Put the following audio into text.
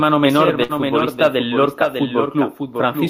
Es el hermano menor del futbolista del Lorca Fútbol Club, Francisco